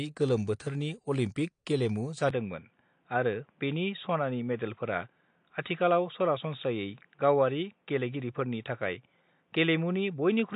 गोलोम बोथोरनि अलिम्पिक गेलेमु जादोंमोन आरो बेनि सनानि मेडेलफोरा आथिखालाव सरासनस्रायै गावारि गेलेगिरिफोरनि थाखाय गेलेमुनि बयनिख्रुइबो